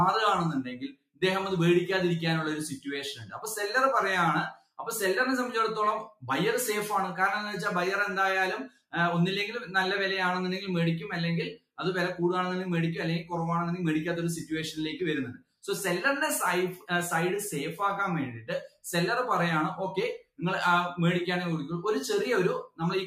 മാറുകയാണെന്നുണ്ടെങ്കിൽ ഇദ്ദേഹം അത് മേടിക്കാതിരിക്കാനുള്ള ഒരു സിറ്റുവേഷൻ ഉണ്ട് അപ്പൊ സെല്ലർ പറയാണ് അപ്പൊ സെല്ലറിനെ സംബന്ധിച്ചിടത്തോളം ബയർ സേഫ് ആണ് കാരണം എന്താ വെച്ചാൽ ബയർ എന്തായാലും ഒന്നില്ലെങ്കിൽ നല്ല വിലയാണെന്നുണ്ടെങ്കിൽ മേടിക്കും അല്ലെങ്കിൽ അത് വില കൂടുകയാണെന്നുണ്ടെങ്കിൽ മേടിക്കും അല്ലെങ്കിൽ കുറവാണെന്നുണ്ടെങ്കിൽ മേടിക്കാത്ത ഒരു സിറ്റുവേഷനിലേക്ക് വരുന്നുണ്ട് സോ സെല്ലറിന്റെ സൈഡ് സേഫ് ആക്കാൻ വേണ്ടിയിട്ട് സെല്ലർ പറയാണ് ഓക്കെ നിങ്ങൾ മേടിക്കുകയാണെങ്കിൽ കൊടുക്കും ഒരു ചെറിയൊരു നമ്മൾ ഈ